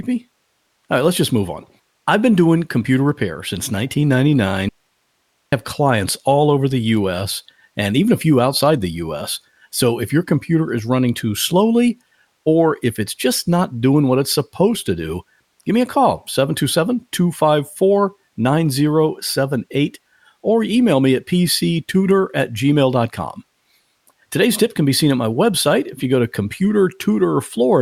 creepy? All right, let's just move on. I've been doing computer repair since 1999 have clients all over the US and even a few outside the US. So if your computer is running too slowly or if it's just not doing what it's supposed to do, give me a call 727 254 9078 or email me at pctutor at gmail.com. Today's tip can be seen at my website if you go to computertutorflorida.com